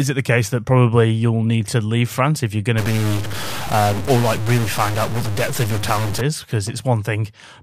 is it the case that probably you'll need to leave France if you're going to be um, or like really find out what the depth of your talent is because it's one thing